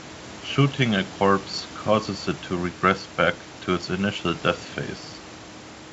Shooting a corpse causes it to regress back to its initial death phase.